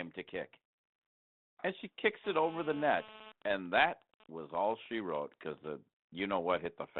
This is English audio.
to kick, and she kicks it over the net, and that was all she wrote because the you know what hit the